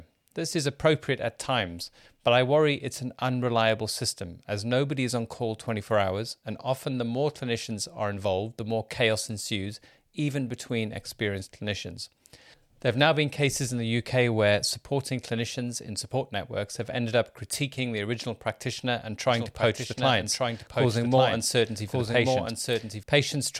This is appropriate at times, but I worry it's an unreliable system as nobody is on call 24 hours, and often the more clinicians are involved, the more chaos ensues, even between experienced clinicians. There have now been cases in the UK where supporting clinicians in support networks have ended up critiquing the original practitioner and trying to poach the clients, causing more uncertainty for the patient. Patients